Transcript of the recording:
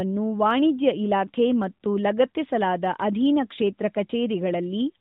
ವಾಣಿಜ್ಯ ಇಲಾಖೆ ಮತ್ತು ಲಗತ್ತಿಸಲಾದ ಅಧೀನ ಕ್ಷೇತ್ರ ಕಚೇರಿಗಳಲ್ಲಿ